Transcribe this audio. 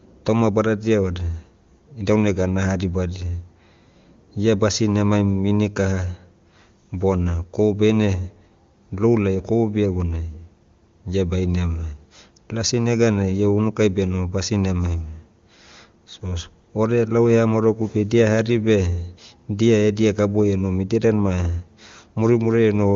tauma badadia vada, idaunega naha dibadia. Ia basine maim inikaha, bona kohu beine, lou laia kohu biagunai, ia bainema. Lasi neganai ia unukai benoho basine maim. Sos, orea lau eha maorogu beh dia hari beh, dia edia gabuai enohom idia dan ma, murimuriai enoho